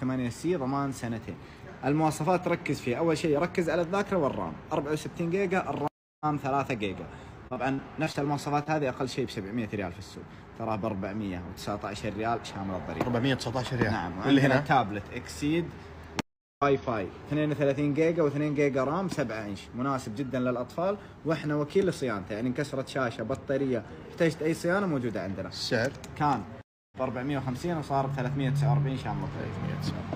8 سي ضمان سنتين المواصفات ركز فيها اول شيء ركز على الذاكره والرام 64 جيجا الرام 3 جيجا طبعا نفس المواصفات هذه اقل شيء ب 700 ريال في السوق تراه ب 419 ريال شامل الضريبه 419 ريال نعم اللي هنا تابلت اكسيد واي فاي 32 جيجا و2 جيجا رام 7 انش مناسب جدا للاطفال واحنا وكيل لصيانته يعني انكسرت شاشه بطاريه احتجت اي صيانه موجوده عندنا السعر كان ب 450 وصار ب 349 شامل الضريبه